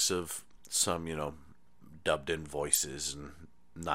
of some, you know, dubbed-in voices and not